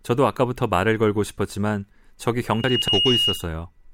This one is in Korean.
저도 아까부터 말을 걸고 싶었지만 저기 경찰이 보고 있었어요.